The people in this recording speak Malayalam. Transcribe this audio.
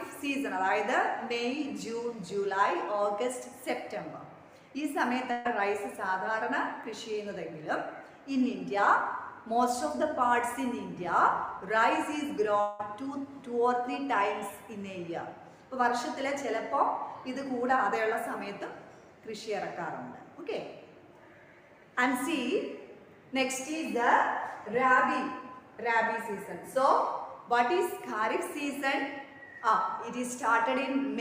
സീസൺ അതായത് May June July August September ഈ സമയത്താണ് റൈസ് സാധാരണ കൃഷി ചെയ്യുന്നതെങ്കിലും in India most of the parts in India rice is grown two two or three times in a year ഇപ്പോൾ വർഷത്തിൽ ചിലപ്പോൾ ഇത് കൂടാതെയുള്ള സമയത്ത് കൃഷി ഇറക്കാറുണ്ട് okay and see next is the rabi rabi season so what is kharif season ആ ഇറ്റ് ഈസ് സ്റ്റാർട്ടഡ് ഇൻ